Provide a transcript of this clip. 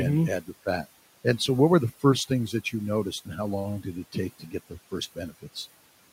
and add the fat. And so, what were the first things that you noticed, and how long did it take to get the first benefits?